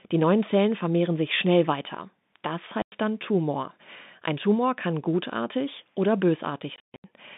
Die neuen Zellen vermehren sich schnell weiter. Das heißt dann Tumor. Ein Tumor kann gutartig oder bösartig sein.